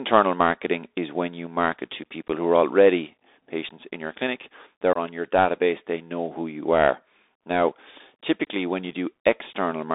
Internal marketing is when you market to people who are already patients in your clinic, they're on your database, they know who you are. Now, typically when you do external